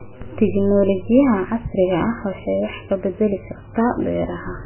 Tignoolajiyada casriga ahi waxa ay wax ka bedeli kartaa beeraha.